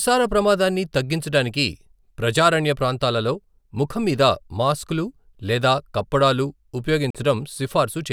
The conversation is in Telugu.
ప్రసార ప్రమాదాన్ని తగ్గించడానికి ప్రజారణ్య ప్రాంతాలలో ముఖం మీద మాస్క్లు లేదా కప్పడాలు ఉపయోగించడం సిఫార్సు